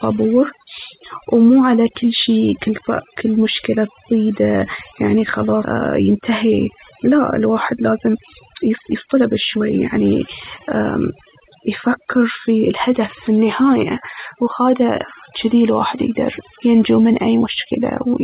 صبور ومو على كل شي، كل مشكلة تصيده يعني خلاص وينتهي. لا، الواحد لازم يصطلب شوي، يعني يفكر في الهدف في النهاية، وهاذا جدي الواحد يقدر ينجو من أي مشكلة